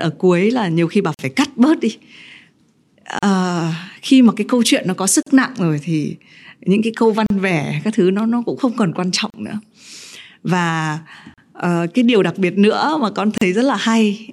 ở cuối là nhiều khi bà phải cắt bớt đi uh, khi mà cái câu chuyện nó có sức nặng rồi thì những cái câu văn vẻ các thứ nó nó cũng không còn quan trọng nữa và uh, cái điều đặc biệt nữa mà con thấy rất là hay